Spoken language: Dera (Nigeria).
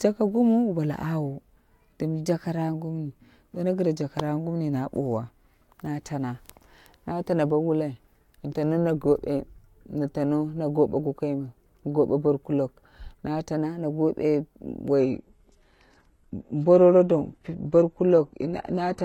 jaka gumwu? Wu bale awo dim jaka rap ngumni. Duwono gire jaka rap ngumni na bowa na tana. Na tana bo wulai na tano na gobe na tano na gove gokoi me gobe borkulok na tana na gobe woi mbororo along, borkulok na